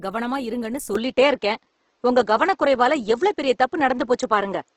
கவனமா இருங்கன்னு சொல்லிட்டே இருக்கேன்... உங்க கவனக்குறைவால எவ்ளோ பெரிய தப்பு நடந்துபோச்சு பாருங்க.